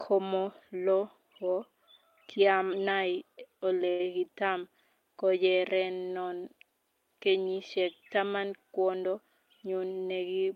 komo lo ko kianai ole kitam konyerenon kenyisiek taman kwondo nyun ne gi